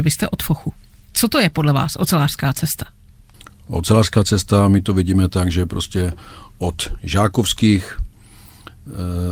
vy jste od Fochu. Co to je podle vás ocelářská cesta? Ocelářská cesta, my to vidíme tak, že prostě od žákovských e,